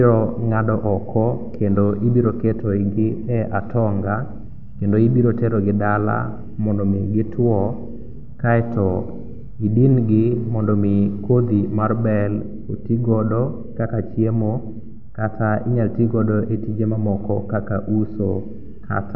ibiro ng'ado oko kendo ibiroketogi e atonga kendo ibiroterogi dala mondo omi gitwo kaeto idingi mondo omi kodhi mar bel otigodo kaka chiemo kata inyalo tigodo e tije mamaoko kaka uso kata